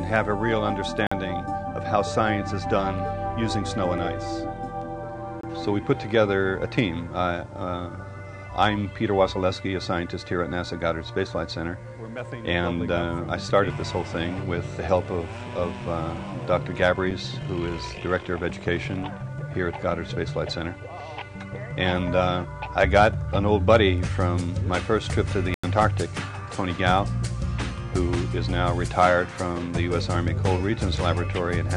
have a real understanding of how science is done using snow and ice. So we put together a team. I, uh, I'm Peter Wasilewski, a scientist here at NASA Goddard Space Flight Center. and uh, I started this whole thing with the help of, of uh, Dr. Gabrys, who is Director of Education here at Goddard Space Flight Center. And uh, I got an old buddy from my first trip to the Antarctic Tony Gow, who is now retired from the U.S. Army Cold Regions Laboratory in